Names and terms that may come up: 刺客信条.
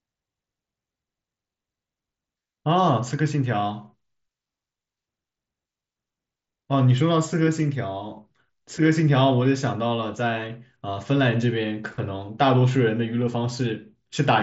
啊，《刺客信条》哦，你说到《刺客信条》，《刺客信条》，我就想到了在啊、呃芬兰这边，可能大多数人的娱乐方式是打